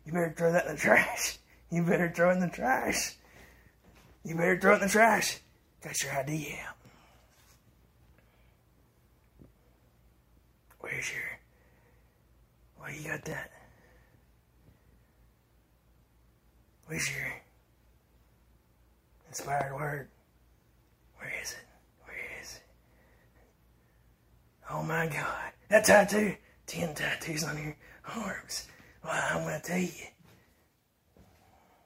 You better throw that in the trash. You better throw it in the trash. You better throw it in the trash. Got your ID out. Where's your... Why you got that? Where's your inspired word? Where is it? Where is it? Oh my God. That tattoo. 10 tattoos on your arms. Well, I'm going to tell you.